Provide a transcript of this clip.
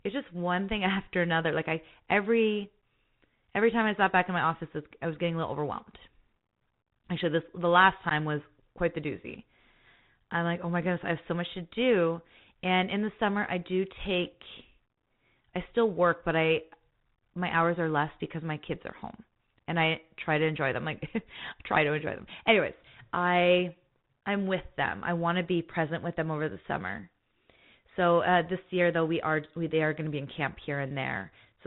it's just one thing after another. Like I every every time I sat back in my office I was getting a little overwhelmed. Actually, this the last time was quite the doozy. I'm like, "Oh my goodness, I have so much to do." And in the summer I do take I still work, but I my hours are less because my kids are home and I try to enjoy them. Like try to enjoy them. Anyways, I I'm with them. I want to be present with them over the summer. So uh, this year though we are we, they are going to be in camp here and there. So